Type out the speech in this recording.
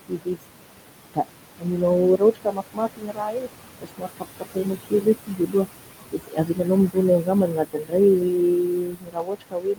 kidikidy izy, da agninao raha ohatry ka mafimafy igny raha igny, da somary kapakapaignao kely eky izy aloha, da s- avelagnao milogna angamba gn'adiny ray, raha ohatry ka oe mahadigny